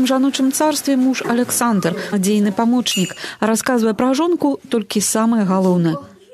жаночым царстве муж Александр, надзейны памочнік, расказвае пра жонку толькі самае галоўнае.